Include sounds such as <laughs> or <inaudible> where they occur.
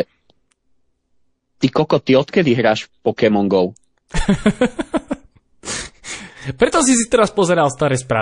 ty koko, ty odkedy hráš Pokémon GO? <laughs> Preto si si teraz pozeral staré správy.